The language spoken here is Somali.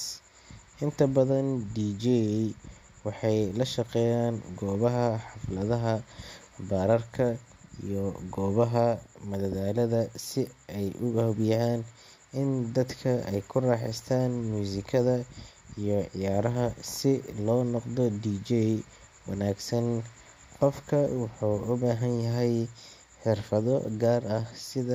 Inta badan DJ waxay la shaqeeyaan goobaha xafladaha, baararka, iyo goobaha madadaalada si ay u hubiyaan in dadka ay ku raaxaystaan muusikada iyo ciyaaraha. Si loo noqdo DJ wanaagsan, qofka wuxuu u baahan yahay xirfado gaar ah, sida